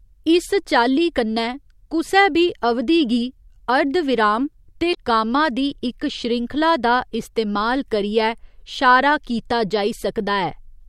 इस चाल्ली कन्नै कुसै बी अवधि गी अर्धविराम ते कामा दी इक श्रृंखला दा इस्तेमाल करियै शारा कीता जाई सकदा ऐ।